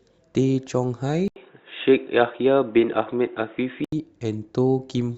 Tay Chong Hai Shaikh Yahya Bin Ahmed Afifi and Toh Kim